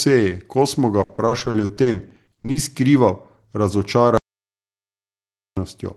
seji, ko smo ga vprašali o tem, ni skrival razočaranja nesklepčnostjo